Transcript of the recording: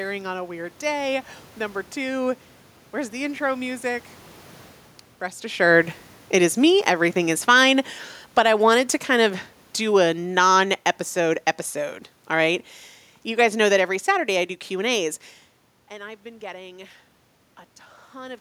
airing on a weird day. Number two, where's the intro music? Rest assured, it is me. Everything is fine. But I wanted to kind of do a non episode episode. All right. You guys know that every Saturday I do Q&As and I've been getting a ton of